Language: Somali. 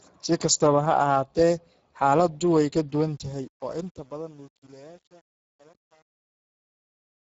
Si kastaba ha ahaatee, xaaladdu way ka duwan tahay, oo inta badan mulkiilayaasha khadadkaas ayaa weli hawada ku